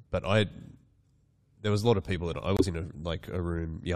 but I, there was a lot of people that I was in a like a room. You